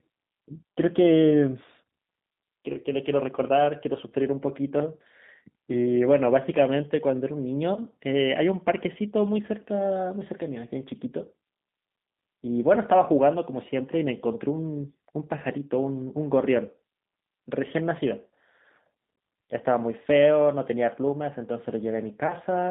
creo que... Creo que lo quiero recordar, quiero sufrir un poquito. Y bueno, básicamente cuando era un niño, eh, hay un parquecito muy cerca, muy cerca mío, aquí en chiquito. Y bueno, estaba jugando como siempre y me encontré un, un pajarito, un, un gorrión, recién nacido. Ya estaba muy feo, no tenía plumas, entonces lo llevé a mi casa